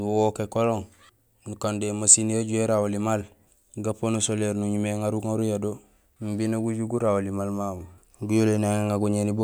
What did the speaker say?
nuwook ékolong nukando émasiin ya juhé érawuli maal, gapano soléér nuñumé éŋar uja do imbi nak guju gurawuli maal mamu guyoléni éŋa guñéni bu